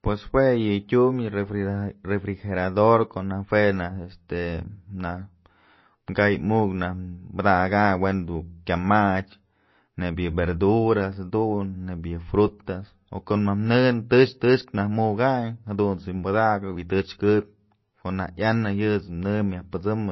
Pues jue yë tyum yë refrigerador ko'o najk jue naj este najk kay muk najk padakayn we'n du kya madyë neyb yë verduras jadun neyb yë fruta o ko'o najk në tëch tëch najk mukayn jadunt's ji'im padakëp y tëch këbyë ko'o najk yanë yët's në myaj pësëmëp